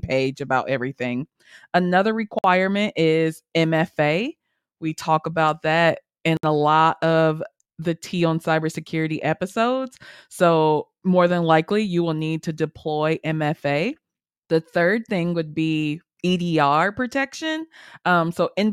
page about everything. Another requirement is MFA. We talk about that in a lot of the Tea on cybersecurity episodes. So, more than likely, you will need to deploy MFA. The third thing would be EDR protection. Um, so,